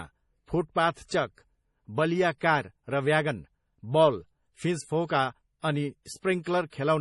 footpath chalk, बलिया car र wagon, ball, फिँजफोका अनि स्प्रिङ्कलर खेलौना